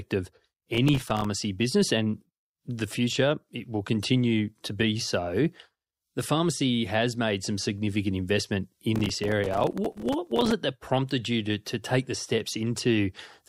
of any pharmacy business and the future. It will continue to be so the pharmacy has made some significant investment in this area. What, what was it that prompted you to, to take the steps into